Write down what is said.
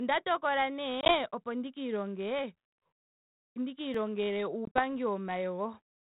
onda tokola nee opo ndika ilonge ndika ilongele uupangi womayego.